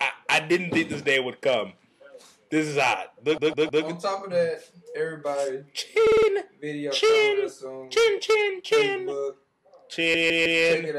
I, I didn't think this day would come. This is hot. Look on top of that, everybody chin video chin chin chin chin Facebook, chin. Check it